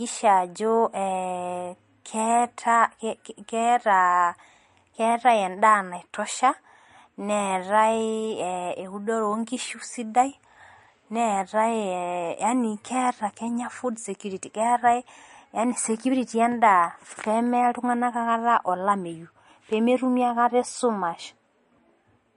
ajo we keeta eda naitosha neetae eudore oo nkishu sidai neetae yaani keeta Kenya food security keetai security edaa pemaya akata oltung'ana olametu pemetumi akata esumash.